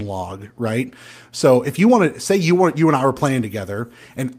log, right? So if you want to say you want you and I were playing together, and